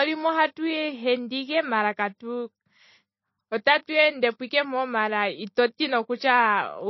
limwe ohatu ihende ike maala katwiitshi, otatu endepo ike mpoo maala katutya